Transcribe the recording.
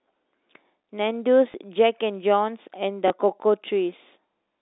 Nandos Jack and Jones and The Cocoa Trees